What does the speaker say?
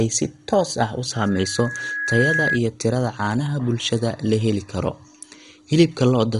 ay si toos ah u saameyso tayada iyo tirada caanaha bulshada la heli karo. Hilibka lo’da